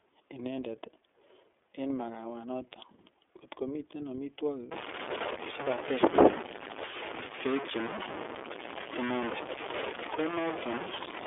inendet en makawenoton ngot komiten omitwogik chekateb keibjin inendet konoton